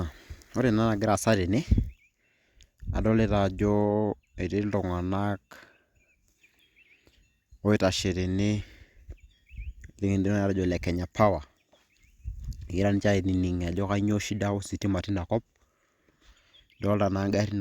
ore naa enagira aasa tene, adolita ajo etii iltung'anak oitashe tene, nikidim nai atejo le kenya power, kegira ninche ainining' ajo kanyioo shida ositima tinakop. Adolta naa garrin